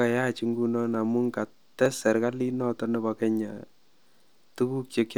kayach ingunon amun kates sirkalit noton nebo Kenya tukuk chekioldo